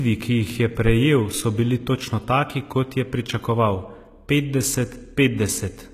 ki jih je prejel, so bili točno taki, kot je pričakoval: 'Petdeset, petdeset.